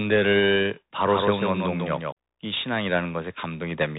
군대를 바로 세운 원동력이 신앙이라는 것에 감동이